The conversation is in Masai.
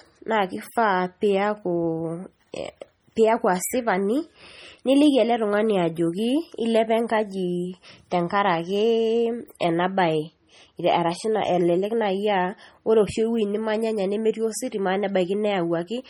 naa kifaa piaku, piaku asipani, niliki ele tung'ani ajoki, ilepa enkaji tenkaraki enabae. Arashi elelek nai ah ore oshi ewoi nimanyanya nemetii ositima, nebaiki neewuaki,